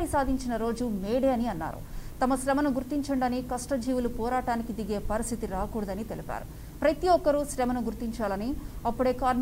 సాధించిన రోజు మేడే అని అన్నారు తమ శ్రమను గుర్తించండి కష్టజీవులు పోరాటానికి దిగే పరిస్థితి రాకూడదని తెలిపారు ప్రతి ఒక్కరూ శ్రమను గుర్తించాలని అప్పుడే కార్మికుల